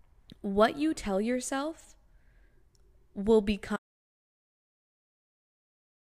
what you tell yourself will become